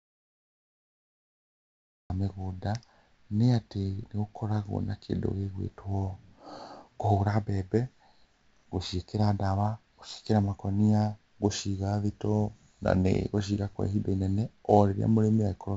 wa mĩgũnda nĩatĩ nĩgũkoragwo na kĩndũ gĩgwĩtwo kũhũũra mbembe, gũciĩkĩra ndawa, gũciĩkĩra makonia, gũciiga thitoo, na nĩgũciiga kwa ihinda inene o rĩrĩa mũrĩmi agagikorwo